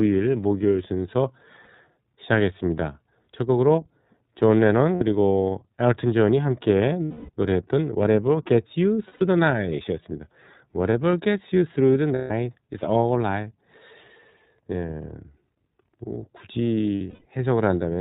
9일 목요일 순서 시작했습니다. 첫 곡으로 존 레넌 그리고 엘튼 존이 함께 노래했던 Whatever Gets You Through the Night이었습니다. Whatever Gets You Through the Night is All i g 예, 뭐 굳이 해석을 한다면